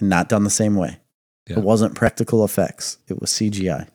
and not done the same way yeah. it wasn't practical effects it was cgi